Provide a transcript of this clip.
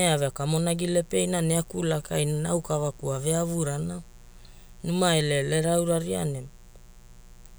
ave kamonagi lepeina ne akulakaina aukavaku ave avurana, numa eleelera auraria ne